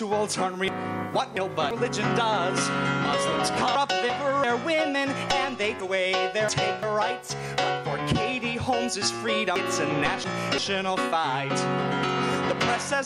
aren't real, but what religion does? Muslims cover their women and they take away their rights. But for Katie Holmes' freedom, it's a national fight. The press says